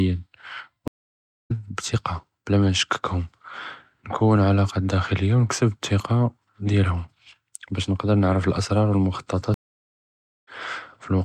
בְּתִיקַה בְּלַא מַנְשַׁכְּכְּהֻם، נְכוּן עִלַאקַאת דַּאחְלִיַּה וּנְכְּסֶבּ תִיקַה דִיַאלְהֻם، בַּאש נְקְדֶר נְעְרֶף לְאַסְרַאר וּלְמֻחְ'טַטַאת פַלְוַקְת